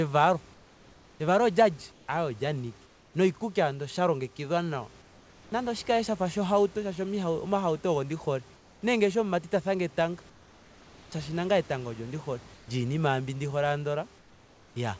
evalo. Evalo olya lye? Aaye olya niki. noshikuki andola sha longekidhwa nawa nenge oshi kale shafa shohauto shaashi omiha omahauto ogo ndi hole nenge shomumati ta thanga etanga. shaashi nangame etanga olyo ndi hole. Lyiinima ando mbi hole andola. iyaa